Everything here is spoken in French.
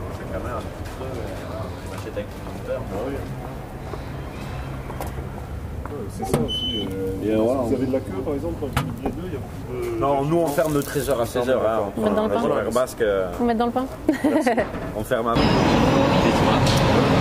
à main, un petit euh, avec le bah c'est ça aussi. Euh, vous avez de la queue par exemple quand vous les deux, il y a beaucoup Non, nous on ferme le 13h à 16h. on, hein. dans le pain. Euh, met dans le pain. on ferme un peu.